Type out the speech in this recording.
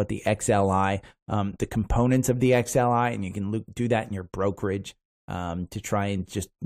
the XLI, um, the components of the XLI, and you can look, do that in your brokerage um, to try and just